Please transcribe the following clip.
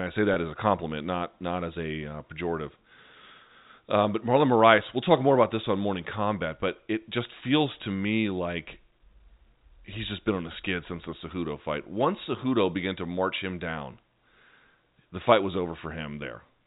I say that as a compliment, not not as a uh, pejorative. Um, but Marlon Moraes, we'll talk more about this on Morning Combat, but it just feels to me like he's just been on a skid since the Cejudo fight. Once Cejudo began to march him down, the fight was over for him there.